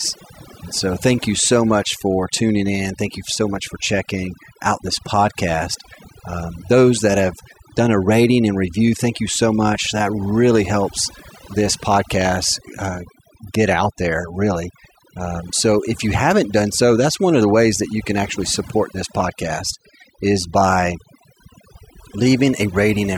And so, thank you so much for tuning in. Thank you so much for checking out this podcast. Um, those that have done a rating and review, thank you so much. That really helps this podcast uh, get out there, really. Um, so if you haven't done so, that's one of the ways that you can actually support this podcast is by leaving a rating and